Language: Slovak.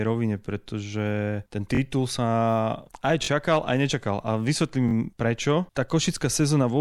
rovine, pretože ten titul sa aj čakal, aj nečakal. A vysvetlím prečo. Tá košická sezóna